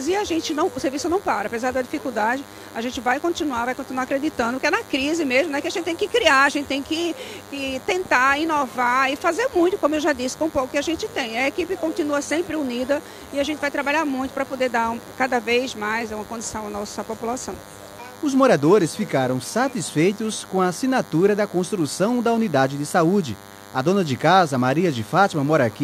e a gente não, o serviço não para, apesar da dificuldade, a gente vai continuar, vai continuar acreditando, que é na crise mesmo, né, que a gente tem que criar, a gente tem que, que tentar inovar e fazer muito, como eu já disse, com o pouco que a gente tem. A equipe continua sempre unida e a gente vai trabalhar muito para poder dar um, cada vez mais uma condição à nossa população. Os moradores ficaram satisfeitos com a assinatura da construção da unidade de saúde. A dona de casa, Maria de Fátima, mora aqui